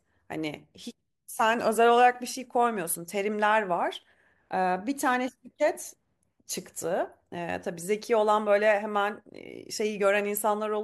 Hani hiç, sen özel olarak bir şey koymuyorsun. Terimler var. E, bir tane şirket çıktı. E, tabii zeki olan böyle hemen e, şeyi gören insanlar